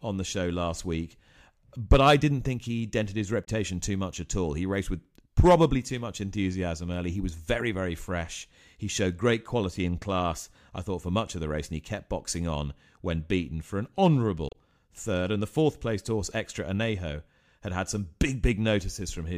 on the show last week. But I didn't think he dented his reputation too much at all. He raced with probably too much enthusiasm early. He was very, very fresh. He showed great quality in class, I thought, for much of the race, and he kept boxing on when beaten for an honourable third, and the fourth placed horse Extra Anejo had had some big, big notices from